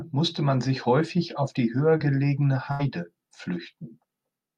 musste man sich häufig auf die höhergelegene Haide flüchten.